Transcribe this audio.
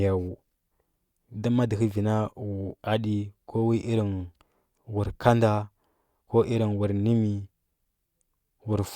uua dumma dəhə vi na uu adi ko irin wur kada ko irin nimi wur